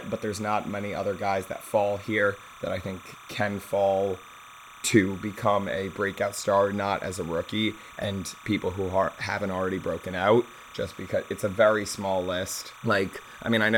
it, but there's not many other guys that fall here that I think can fall to become a breakout star, not as a rookie, and people who are, haven't already broken out, just because it's a very small list. Like, I mean, I know